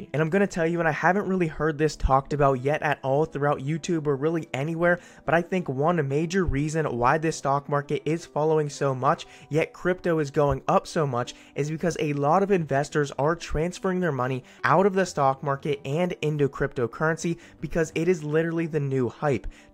And I'm going to tell you and I haven't really heard this talked about yet at all throughout YouTube or really anywhere, but I think one amazing major reason why this stock market is following so much, yet crypto is going up so much, is because a lot of investors are transferring their money out of the stock market and into cryptocurrency because it is literally the new hype.